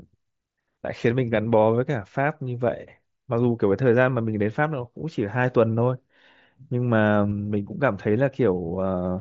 đã khiến mình gắn bó với cả Pháp như vậy mặc dù kiểu cái thời gian mà mình đến Pháp nó cũng chỉ hai tuần thôi nhưng mà mình cũng cảm thấy là kiểu ờ,